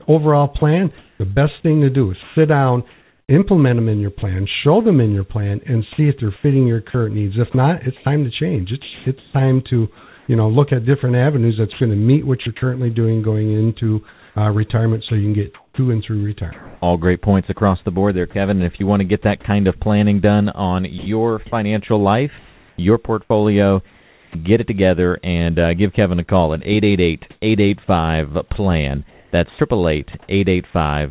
overall plan, the best thing to do is sit down implement them in your plan, show them in your plan and see if they're fitting your current needs. If not, it's time to change. It's it's time to, you know, look at different avenues that's going to meet what you're currently doing going into uh, retirement so you can get to and through retirement. All great points across the board there, Kevin. And if you want to get that kind of planning done on your financial life, your portfolio, get it together and uh, give Kevin a call at 888 885 PLAN. That's 888 885